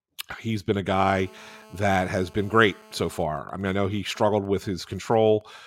he's been a guy that has been great so far. I mean, I know he struggled with his control